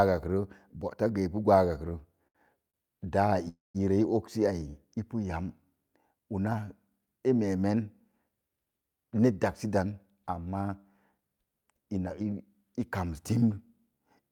ga ak rə bo'ta gə i pa gwaag ak rə, dá irə i ogsə ai i pu yam e mee men net dagsə dan amma ina ii i